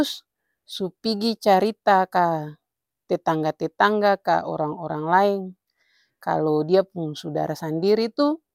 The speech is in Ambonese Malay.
su pigi carita ka tetangga-tetangga ka orang-orang laeng, kalu dia pung sudara sandiri tuh.